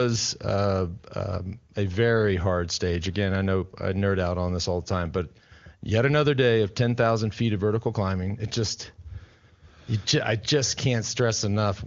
was uh, um, a very hard stage. Again, I know I nerd out on this all the time, but yet another day of 10,000 feet of vertical climbing. It just, ju- I just can't stress enough